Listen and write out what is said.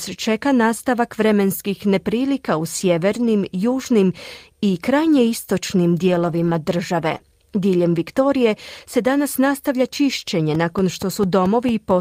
čeka nastavak vremenskih neprilika u sjevernim, južnim i krajnje istočnim dijelovima države. Diljem Viktorije se danas nastavlja čišćenje nakon što su domovi i poslovni